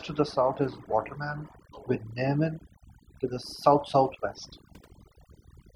to the south is Waterman, with Neujmin to the south-southwest.